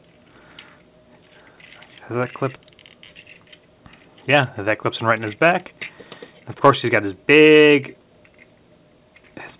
Has that clip Yeah, that clips in right in his back. Of course, he's got his big, his